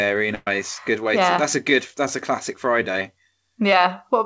Very nice. Good way. Yeah. To, that's a good. That's a classic Friday. Yeah. What